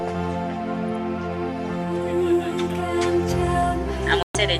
I'm Wasede